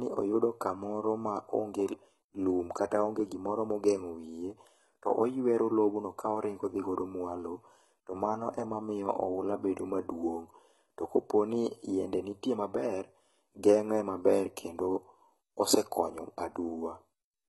oyudo kamoro maonge lum kata ongr gimoro mogeng'o wiye, to oyuwero lobno ka oringo odhi godo mwalo, to mano emamiyo oula bedo maduong'. To koponi yiende nitie maber, geng'e maber kendo osekonyo aduwa.